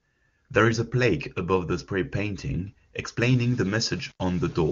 There is a plaque above the spray-painting, explaining the message on the door.